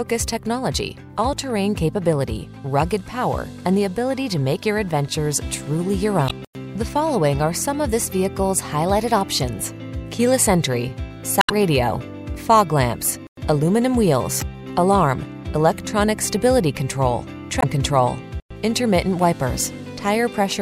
technology, all-terrain capability, rugged power, and the ability to make your adventures truly your The following are some of this vehicle's highlighted options. Keyless entry, satellite radio, fog lamps, aluminum wheels, alarm, electronic stability control, traction control, intermittent wipers, tire pressure